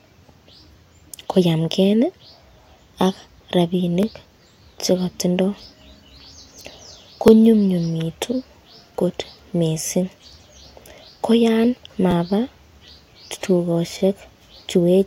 koyamgen ak rabinik che kotindo. Ko nyumnyumitu kot mising. Ko yan mabaaa tugosiek chu